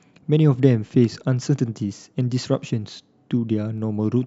many of them faced uncertainties and disruptions to their normal